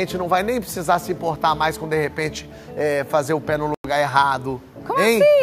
não vai nem precisar se importar mais com, de repente, é, fazer o pé no lugar errado. Como hein? assim?